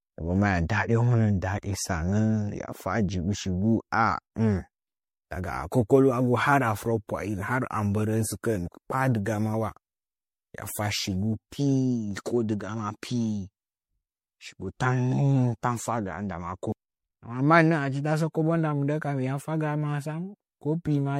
maya daɗennɚ en daɗe tsangɚ hɨga fa shigu a daga a kobolwa gu har a furpwaigu ha a mbɚrɚ sɨkɚnkpa dɨgamawa hɨya fa shi ga dɨgama shigu ni tan faga a mannɚ achi mannɚ achi tasɚ kobo nda mɨndɚn makin yam faga ma sam.